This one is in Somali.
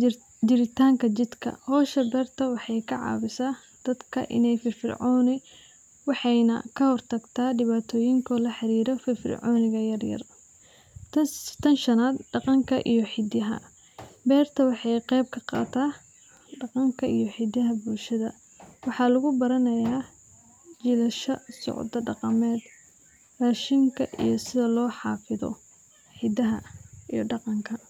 iyo jiritanka dirka, waxeey kahor tagaa, beerta waxeey tahay daaha bulshada, rashinka iyo sida loo xafido hidaha iyo daqanka.